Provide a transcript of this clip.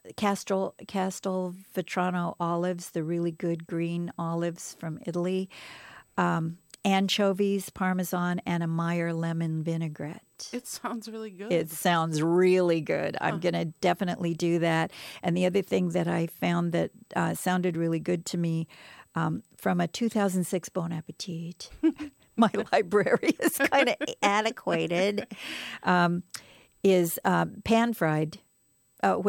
Castel Castel Vetrano olives, the really good green olives from Italy. Um, anchovies, parmesan, and a Meyer lemon vinaigrette. It sounds really good. It sounds really good. Huh. I'm going to definitely do that. And the other thing that I found that uh, sounded really good to me um, from a 2006 Bon Appetit, my library is kind of antiquated, um, is uh, pan fried, uh, which